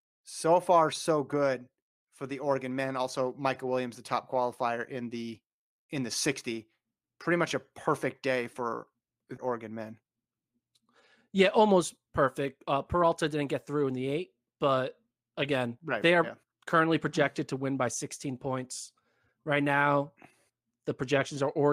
so far, so good for the Oregon men. Also, Michael Williams, the top qualifier in the in the 60. Pretty much a perfect day for the Oregon men. Yeah, almost perfect. Uh, Peralta didn't get through in the eight, but again, right, they are yeah. currently projected to win by 16 points. Right now, the projections are Oregon